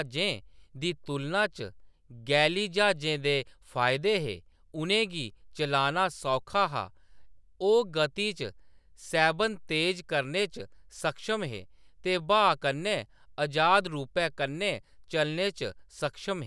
ज्हाजें दी तुलना च गैली ज्हाजें दे फायदे हे : उʼनें गी चलाना सौखा हा, ओह्‌‌ गति च सैह्‌‌‌बन तेज करने च सक्षम हे, ते ब्हाऽ कन्नै अजाद रूपै कन्नै चलने च सक्षम